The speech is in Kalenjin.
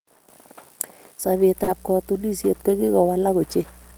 Sobeetab katunishiet kogiwolak ochei